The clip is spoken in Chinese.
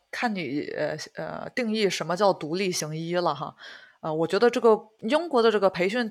看你呃呃定义什么叫独立行医了哈。啊，我觉得这个英国的这个培训